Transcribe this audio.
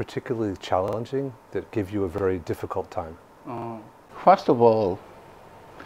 particularly challenging that gave you a very difficult time? Uh, first of all,